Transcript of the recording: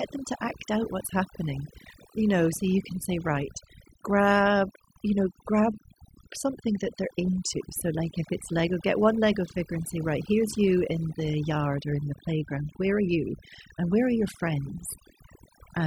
get them to act out what's happening, you know, so you can say, Right, grab, you know, grab something that they're into. So, like if it's Lego, get one Lego figure and say, right, here's you in the yard or in the playground. Where are you? And where are your friends?